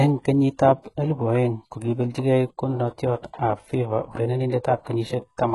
Eng kenyit ab 2000 kokipelchike konunotiot ab FIFA urerenindet ab kenyisiek taman.